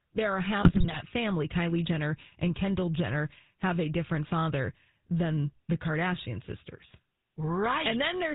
there are halves in that family, Kylie Jenner and Kendall Jenner have a different father than the Kardashian sisters. Right. And then there's